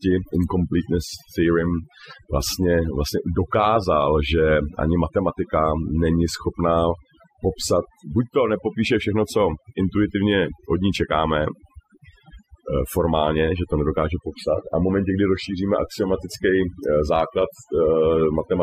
incompleteness theorem, vlastně, vlastně dokázal, že ani matematika není schopná popsat, buď to nepopíše všechno, co intuitivně od ní čekáme, eh, formálně, že to nedokáže popsat. A v momentě, kdy rozšíříme axiomatický eh, základ eh,